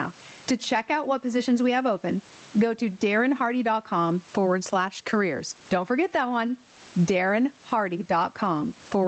now. To check out what positions we have open, go to darrenhardy.com forward slash careers. Don't forget that one, darrenhardy.com forward